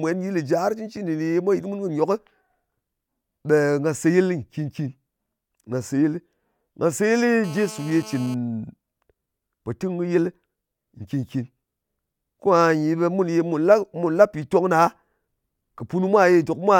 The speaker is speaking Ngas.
mwen gyi lè jɨ har cɨncɨni, ne ye mwa yɨt mun kɨ nyokɨ, ɓe ngà seyɨl nkin-kin. Nga seyilɨ. Nga seyɨl njesu ye cɨn potɨng kɨ yɨlɨ nkìn-kin. Ko ahanyi ne ye mun ye mù la pitong kɨ punu mwa ye